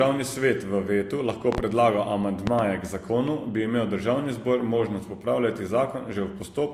Državni svet v vetu lahko predlagal amandmaje k zakonu, bi imel Državni zbor možnost popravljati zakon že v postopku